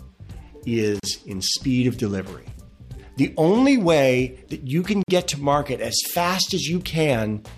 is in speed of delivery. The only way that you can get to market as fast as you can